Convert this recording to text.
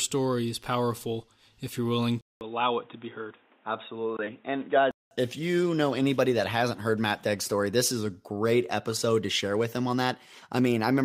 story is powerful if you're willing to allow it to be heard. Absolutely. And guys, if you know anybody that hasn't heard Matt Deggs' story, this is a great episode to share with them on that. I mean, I remember